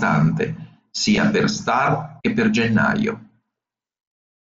devastante sia per Star che per Gennaio.